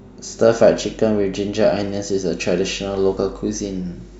Stir Fried Chicken with Ginger Onions IS A Traditional Local Cuisine